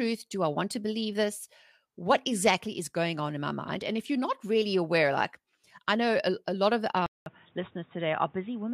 truth? Do I want to believe this? What exactly is going on in my mind? And if you're not really aware, like, I know a, a lot of our listeners today are busy women